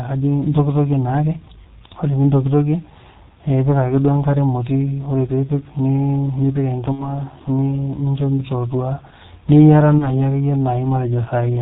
kajo intokitokie naa ake , ore piintokitokie ee ipik akeduo enkare emoti, ore piipik nii nipik enkima nii nincho mitotua neyiara nai akeyie matejo isaai